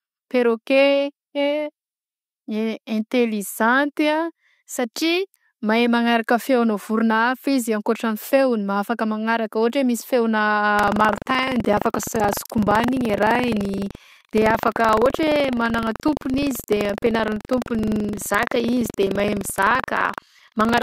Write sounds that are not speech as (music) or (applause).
perroquet (hesitation) intelligenty a satria mahay magnaraka feoagna vorogna hafa izy ankôtran'ny feogny ma- afaka magnaraka ôhatra hoe misy feoanà martin de afaka s- (hesitation) sokombagniny iny arahiny de afaka ôhatra hoe magnana tompony izy de ampegnarin'ny tompony mizaka izy de mahay mizaka magnaraka